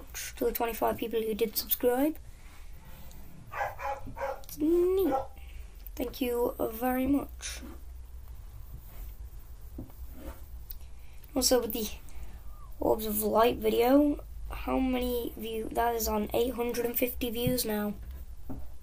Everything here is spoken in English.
much to the 25 people who did subscribe. It's neat. Thank you very much. Also with the Orbs of Light video, how many views? that is on 850 views now